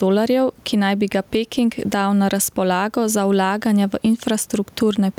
dolarjev, ki naj bi ga Peking dal na razpolago za vlaganja v infrastrukturne